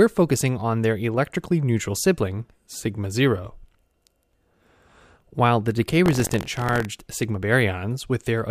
we're focusing on their electrically neutral sibling, Sigma Zero. While the decay resistant charged sigma baryons, with their